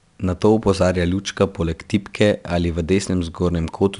Na to opozarja lučka poleg tipke ali v desnem zgornjem kotu